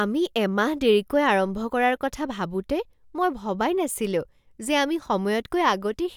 আমি এমাহ দেৰিকৈ আৰম্ভ কৰাৰ কথা ভাবোঁতে মই ভবাই নাছিলোঁ যে আমি সময়তকৈ আগতেই